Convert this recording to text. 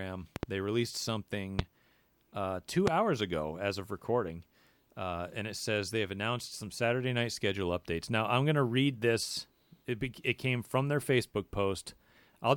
They released something uh, two hours ago as of recording, uh, and it says they have announced some Saturday night schedule updates. Now, I'm going to read this. It, be- it came from their Facebook post I'll